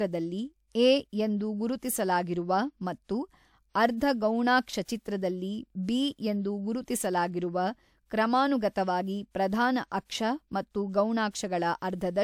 ಚಿತ್ರದಲ್ಲಿ ಎ ಎಂದು ಗುರುತಿಸಲಾಗಿರುವ ಮತ್ತು ಅರ್ಧಗೌಣಾಕ್ಷ ಚಿತ್ರದಲ್ಲಿ ಬಿ ಎಂದು ಗುರುತಿಸಲಾಗಿರುವ ಕ್ರಮಾನುಗತವಾಗಿ ಪ್ರಧಾನಆಕ್ಷ ಮತ್ತು ಗೌಣಾಕ್ಷಗಳ ಅರ್ಧದಷ್ಟು